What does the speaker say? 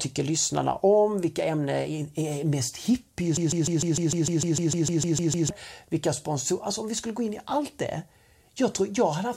tycker lyssnarna om? Vilka ämnen är mest hipp just Vilka sponsorer? Alltså om vi skulle gå in i allt det. Jag tror jag hade